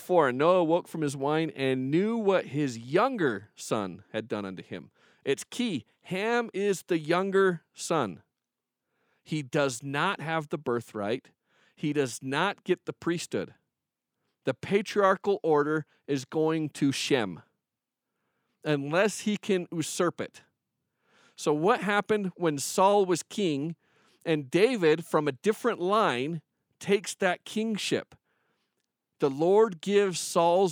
24 And Noah woke from his wine and knew what his younger son had done unto him. It's key. Ham is the younger son. He does not have the birthright, he does not get the priesthood. The patriarchal order is going to Shem unless he can usurp it. So, what happened when Saul was king and David from a different line takes that kingship? The Lord gives Saul's